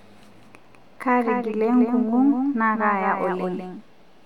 Kaatigile nkung'u naa kaaya oleng